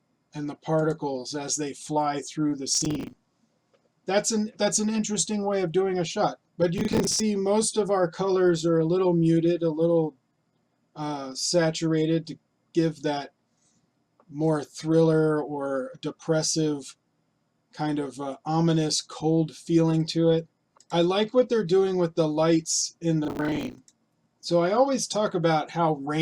and the particles as they fly through the scene. That's an, that's an interesting way of doing a shot. But you can see most of our colors are a little muted, a little uh, saturated to give that more thriller or depressive kind of uh, ominous cold feeling to it. I like what they're doing with the lights in the rain. So I always talk about how rain